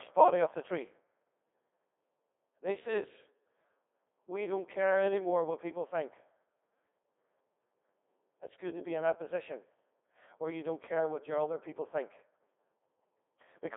body off the tree. They says, We don't care anymore what people think. It's good to be in that position where you don't care what your other people think. Because,